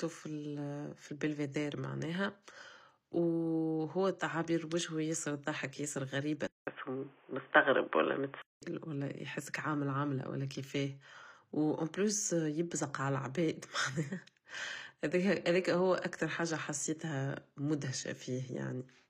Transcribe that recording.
فل بالفردار معناها و هو تعابير وجهو ياسر ضحك ياسر غريبة تحسو مستغرب ولا متسائل ولا يحسك عامل عملة ولا كيفاه و en plus يبزق عل عباد هداك هو اكثر حاجة حسيتها مدهشة فيه يعني